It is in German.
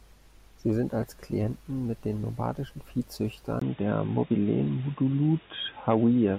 Sie sind als „Klienten“ mit den nomadischen Viehzüchtern der Mobileen-Mudulood-Hawiye